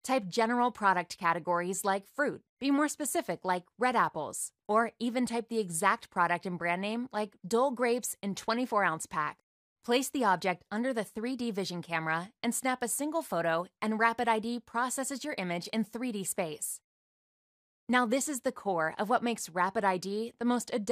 Type general product categories like fruit, be more specific like red apples, or even type the exact product and brand name like Dole grapes in 24 ounce pack. Place the object under the 3D vision camera and snap a single photo, and Rapid iD processes your image in 3D space. Now, this is the core of what makes Rapid iD the most